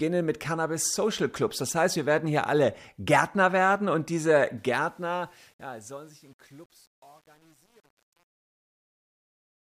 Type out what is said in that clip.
beginnen mit Cannabis Social Clubs. Das heißt, wir werden hier alle Gärtner werden und diese Gärtner ja, sollen sich in Clubs organisieren. Das soll also eher so ein Friends and